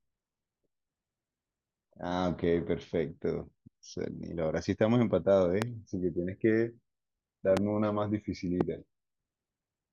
Ah, ok, perfecto. O sea, el Nilo. Ahora sí estamos empatados, ¿eh? Así que tienes que darme una más dificilita.